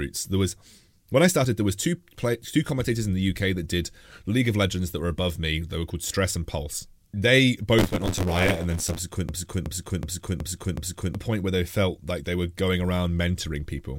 There was when I started, there was two play, two commentators in the UK that did League of Legends that were above me. They were called Stress and Pulse. They both went on to Riot and then subsequently a point where they felt like they were going around mentoring people.